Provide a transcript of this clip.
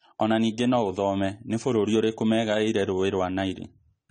Ona ningĩ no ũthome: nĩ bũrũri ũrĩkũ megaĩire rũĩ rwa Nile?